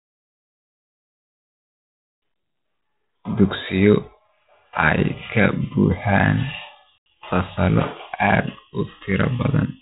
Carruur badan ayaa dhigta dugsiyo ay ka buuxaan fasallo aad u tiro badan.